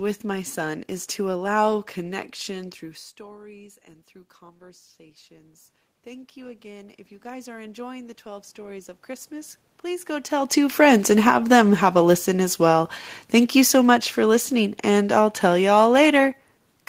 with my son is to allow connection through stories and through conversations. Thank you again. If you guys are enjoying the 12 stories of Christmas, please go tell two friends and have them have a listen as well. Thank you so much for listening, and I'll tell y'all later.